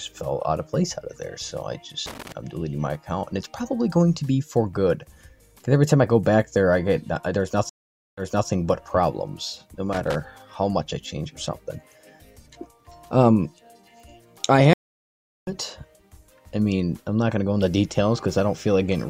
fell out of place out of there. So I just, I'm deleting my account. And it's probably going to be for good. Because every time I go back there, I get, there's nothing but problems. No matter how much I change or something. Um, I have bit. I mean, I'm not going to go into details because I don't feel like getting